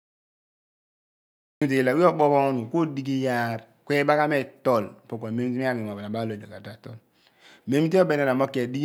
mem di iyal obophonu ku odighi iyacu ku ibaghami itol po ku amem di mi amiin mo ophalabal ologhi ka tue atol mem di obeni ina mo kila a